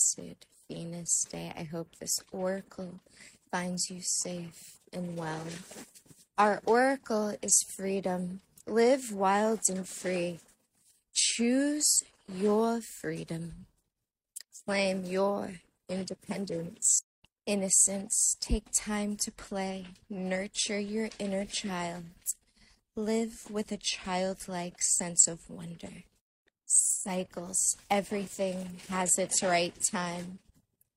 Venus Day. I hope this oracle finds you safe and well. Our oracle is freedom. Live wild and free. Choose your freedom. Claim your independence. Innocence. Take time to play. Nurture your inner child Live with a childlike sense of wonder. Cycles, everything has its right time.